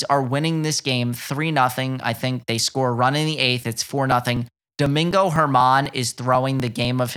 are winning this game 3 0. I think they score a run in the eighth. It's 4 0. Domingo Germán is throwing the game of